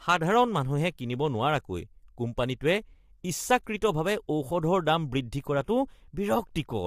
সাধাৰণ মানুহে কিনিব নোৱৰাকৈ কোম্পানীটোৱে ইচ্ছাকৃতভাৱে ঔষধৰ দাম বৃদ্ধি কৰাটো বিৰক্তিকৰ।